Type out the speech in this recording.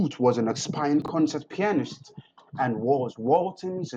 was an aspiring concert pianist, and was Walton's